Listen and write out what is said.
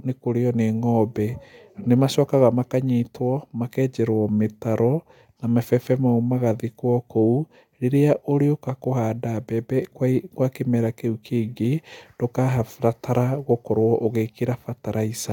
kũrĩo nĩ ng'ombe. Nĩ macokaga makanyitwo, makenjerwo mĩtaro, na mabebe mau magathikwo kou, rĩrĩa ũrĩũka kũhanda mbembe gwa kĩmera kĩũ kĩngĩ ndũgabatara gũkorwo ũgĩkĩra bataraitha.